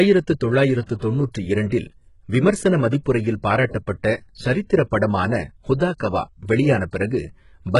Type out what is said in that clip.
ஆயிரத்து தொள்ளாயிரத்து தொண்ணுற்று இரண்டில் விமர்சன மதிப்புரையில் பாராட்டப்பட்ட சரித்திரப் படமான ஹுதா கவா வெளியான பிறகு,